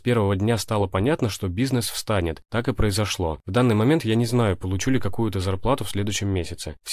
первого дня стало понятно, что бизнес встанет. Так и произошло. В данный момент я не знаю, получу ли какую-то зарплату в следующем месяце. Все